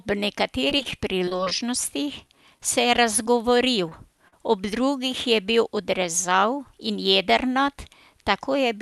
nekaterih priložnostih se je razgovoril, ob drugih je bil odrezav in jedrnat, tako je